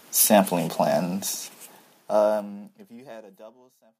sampling plans. Um, if you had a double sampling